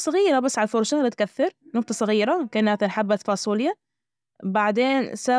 صغيرة بس على الفرشة لا تكثر نجطة صغيرة كأنها كحبة فاصوليا، بعدين سوي